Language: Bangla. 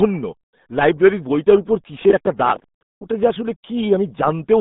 জঘন্য! লাইব্রেরির বইটার উপর কিসের একটা দাগ। ওটা যে আসলে কী, আমি জানতেও